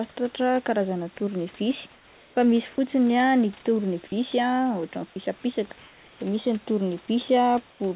mahafantatra karazana tournevis fa misy fotsiny ah ny tournevis ah ohatran'ny fisapisaka de misy ny tournevis ah